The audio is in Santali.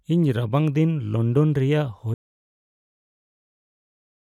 ᱤᱧ ᱨᱟᱵᱟᱝ ᱫᱤᱱ ᱞᱚᱱᱰᱚᱱ ᱨᱮᱭᱟᱜ ᱢᱚᱱᱮᱭᱟ